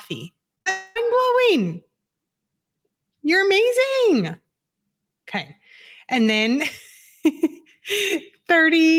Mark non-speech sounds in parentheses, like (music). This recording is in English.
coffee. That's blowing. You're amazing okay. And then (laughs) 30,